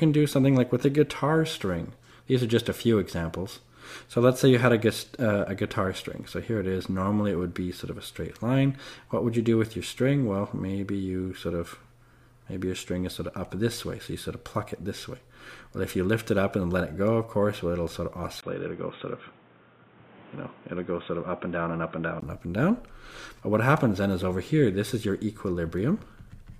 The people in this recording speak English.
can do something like with a guitar string. These are just a few examples. So let's say you had a, uh, a guitar string. So here it is. Normally it would be sort of a straight line. What would you do with your string? Well, maybe you sort of, maybe your string is sort of up this way. So you sort of pluck it this way. Well, if you lift it up and let it go, of course, well, it'll sort of oscillate. It'll go sort of you know, it'll go sort of up and down and up and down and up and down. But what happens then is over here, this is your equilibrium